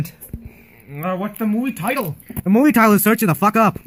Uh, what's the movie title? The movie title is Search You the Fuck Up